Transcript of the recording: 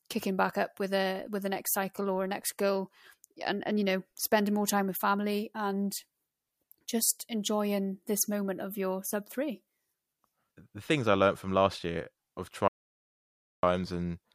kicking back up with a with the next cycle or a next goal and and you know spending more time with family and just enjoying this moment of your sub three the things i learned from last year of trying times and